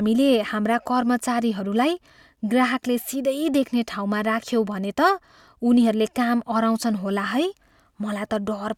हामीले हाम्रा कर्मचारीहरूलाई ग्राहकले सिधै देख्ने ठाउँमा राख्यौँ भने त उनीहरूले काम अह्राउँछन् होला है। मलाई त डर